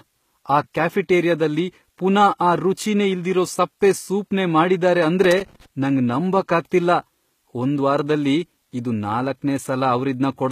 ಆ ಕೆಫೆಟೇರಿಯಾದಲ್ಲಿ ಪುನಾ ಆ ರುಚಿನೇ ಇಲ್ದಿರೋ ಸಪ್ಪೆ ಸೂಪ್ನೇ ಮಾಡಿದಾರೆ ಅಂದ್ರೆ ನಂಗ್ ನಂಬಕ್ಕಾಗ್ತಿಲ್ಲ. ಒಂದ್ವಾರದಲ್ಲಿ ಇದು ನಾಲಕ್ನೇ ಸಲ ಅವ್ರಿದ್ನ